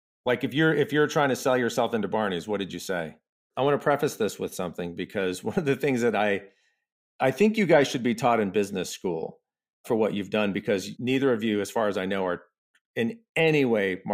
Like if you're if you're trying to sell yourself into Barney's, what did you say? I want to preface this with something because one of the things that I I think you guys should be taught in business school for what you've done because neither of you as far as I know are in any way